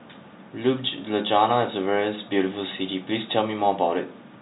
Ljubljana is a very beautiful city please tell me more about it